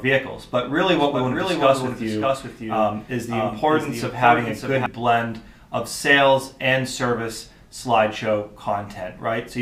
vehicles. But really what we want to discuss with you um, is the importance of having a good blend of sales and service slideshow content, right? So you